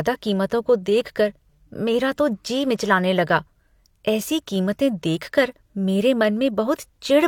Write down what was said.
कीमतों को देखकर मेरा तो जी मिचलाने लगा। ऐसी कीमतें देखकर मेरे मन में बहुत चिढ़